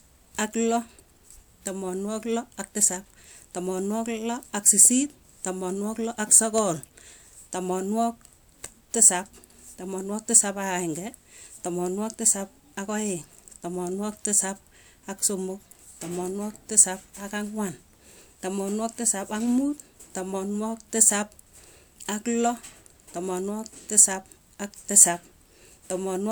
Ak lo, tamanwogik loo ak tisap, tamanwogik loo ak sisiit, tamanwogik loo ak sogol, tamanwogik tisap, tamanwogik tisap ak akeng'e, tamanwogik tisap ak aeng', tamanwogik tisap ak somok. tamanwogik tisap ak ang'wan, tamanwogik tisap ak muut, tamanwogik tisap ak loo, tamanwogik tisap ak tisap, tamanwogik